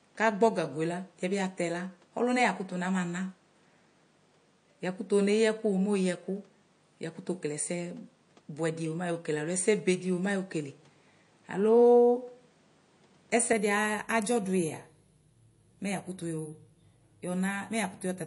kagbɔ gagoe la yɛbɩ atɛ la ɔlʋnɛ yakʋtʋ na mana yakʋ neyi ɛkʋ o moyi ɛkʋ yakʋtʋ kele ɛsɛ bʋɛdɩo mayɔkele alo ɛsɛbe dio mokele alo ɛsɛdɩ adzɔdʋyɛa mɛ yakʋ yɔna mɛ yakʋtʋ yɔ